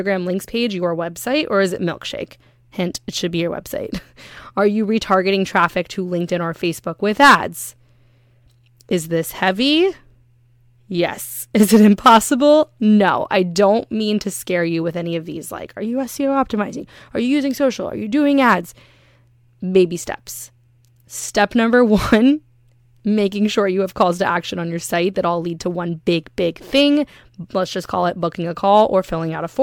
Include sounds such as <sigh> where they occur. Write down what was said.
Instagram links page your website or is it Milkshake? Hint, it should be your website. <laughs> Are you retargeting traffic to LinkedIn or Facebook with ads? Is this heavy? Yes. <laughs> Is it impossible? No. I don't mean to scare you with any of these. Like, are you SEO optimizing? Are you using social? Are you doing ads? Baby steps. Step number <laughs> one making sure you have calls to action on your site that all lead to one big, big thing. Let's just call it booking a call or filling out a